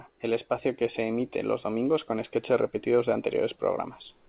espacio que se emite los domingos con sketches repetidos de anteriores programas.